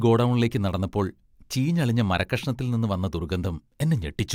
ഗോഡൗണിലേക്ക് നടന്നപ്പോൾ ചീഞ്ഞളിഞ്ഞ മരക്കഷണത്തിൽ നിന്ന് വന്ന ദുർഗന്ധം എന്നെ ഞെട്ടിച്ചു.